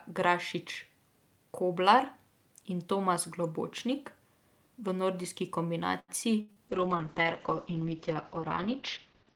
Grašič Koblar in Tomas Globočnik, v nordijski kombinaciji Roman Perko in Mitja Oranič,